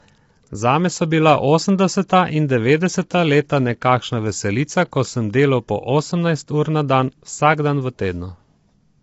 Zame so bila osemdeseta in devetdeseta leta nekakšna veselica, ko sem delal po osemnajst ur na dan, vsak dan v tednu.